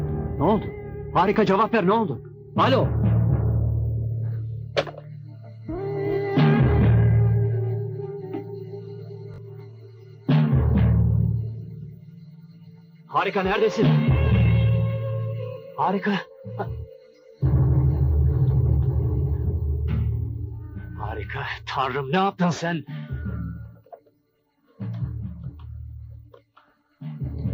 Ne oldu? Harika cevap ver ne oldu? Alo. Harika neredesin? Harika. Harika. Tanrım ne yaptın sen?